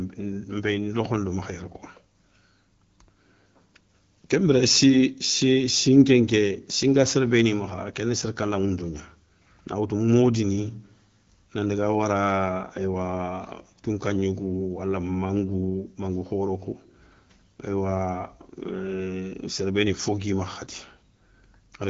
npéyeni lokhondo makha yéré koi, ken biré si si si nkenké, si nga soro béni makha, kéni séra kalaŋounto gna, na woutou modini, nan daga wara eywa, tounka gnougou wala mangou, mangou khoro kou eywa ééé soro béni, fo gui makha khadi hara